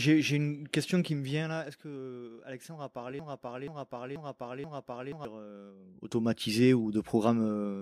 j'ai une question qui me vient là. Est-ce que euh, Alexandre a parlé dire, automatisés ou de programmes